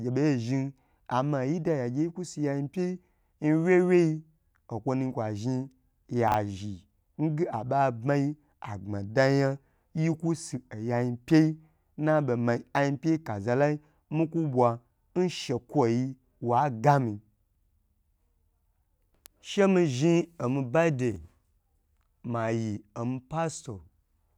gye bai zhi ama oyi da ya gye yiku siya yin pyi nwye wye okwo nu zhi kwo zhn ya zhi nge abe abma yi gbma da ya yiku si oya yi pyi nnama ayin pye kaza lai miku bwa nshe kwoyi wagam, shemi zhn ami bai day mayi oni pastor